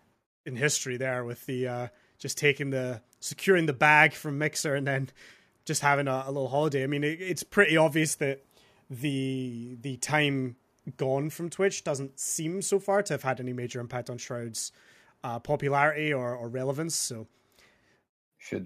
in history there with the uh, just taking the securing the bag from Mixer and then just having a, a little holiday. I mean, it, it's pretty obvious that the the time gone from Twitch doesn't seem so far to have had any major impact on Shroud's uh, popularity or, or relevance. So, should